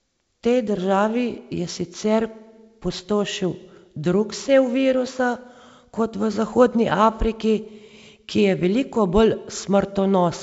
V tej državi je sicer pustošil drug sev virusa kot v zahodni Afriki, ki je veliko bolj smrtonosen.